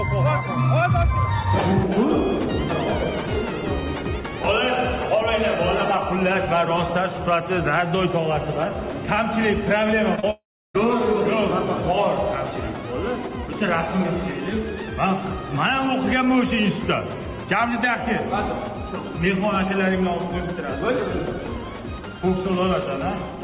ho'p qaranglar bolalar xullash va rostdan shuhrati radoy tog'asi va kamchilik problema bormi yo'q yo'q bor kamchilik bo'ldi bitta rasmga tushaylik man mana o'qiganman o'sha institutda jamshid aka mehmon akalaringni olib qo'yib bitirasiz ko'ksin olasan